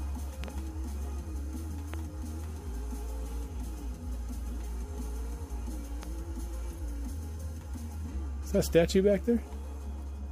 Is that statue back there?